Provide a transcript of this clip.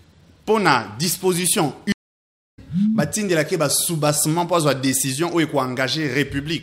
pour la disposition il y a un soubassement pour décision ou engager la République.